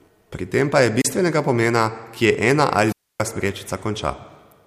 Pri tem pa je bistvenega pomena, kje ena ali smrečica konča.